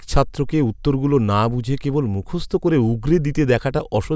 ছাত্রকে উত্তরগুলো না বুঝে কেবল মুখস্থ করে উগরে দিতে দেখাটা অসহ্য